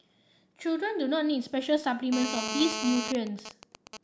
children do not need special supplements of these nutrients